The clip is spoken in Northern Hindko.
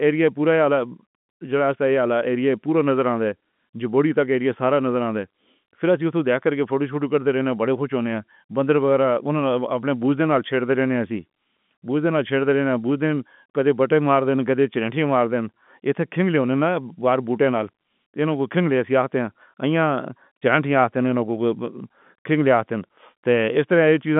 ایہو جیئاں ایریا پورا نظر آ ویندا ہے جو تائیں ایریا سارا نظر آ ویندا ہے۔ پھر؟ بندر وغیرہ۔ اوہݙے اپݨے 'بُجھݨ' تے چھیڑتے رہوݨ، ایویں بُجھݨ تے چھیڑتے رہوݨ۔ 'بُجھݨ گدھے بٹن مار ݙے، گدھے چِرن٘ٹھی مار ݙے۔'